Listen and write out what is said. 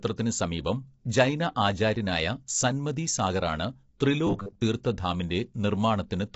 ക്ഷേത്രത്തിന് സമീപം ജൈന ആചാര്യനായ സൻമതി സാഗറാണ് ത്രിലോക് തീർത്ഥ ധാമിൻ്റെ നിർമാണത്തിന്